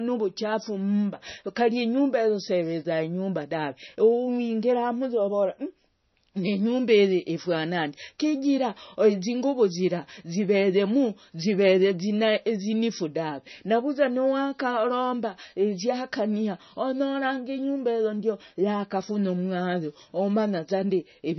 nuvuchafu mimba. Kari inyumba eyo seveza inyumba dave. wingirimuza movora mu ninyumba yire ifwananda chigira izinguvu zira ziveyemu ziveye izinifu dave. navuzwa wakaromba ziakania onyoranga inyumba heyo yakafunya umwayo. Umanyazande